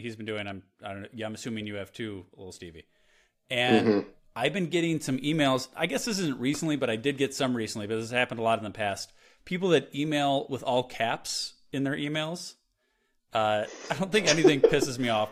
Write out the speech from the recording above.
He's been doing. I'm I don't know, yeah, I'm assuming you have too, little Stevie, and. Mm-hmm. I've been getting some emails. I guess this isn't recently, but I did get some recently, but this has happened a lot in the past. People that email with all caps in their emails. Uh, I don't think anything pisses me off